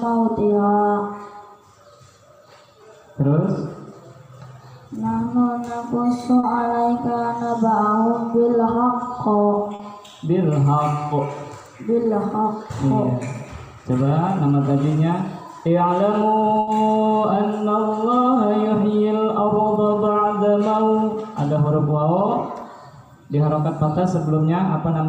mautiha terus Nahnu nakusu alaika naba'ahum bil haqqo Bil haqqo Bil haqqo iya. Coba nama tadinya اعلموا أن الله يحيي الأرض بعد موت Ada huruf waw harokat patah sebelumnya apa nama